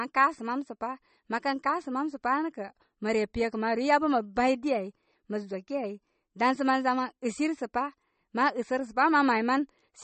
mən kaasə mam sə' pa'. Mə kən kaasə mam sə' pa' nə' kə mə re pekə marorii yabə mā baydi ai, mə zoki ai. Dan sə mən za mə ɨsiri sə pɨ ma ɨsə rə sə pa' ma mayman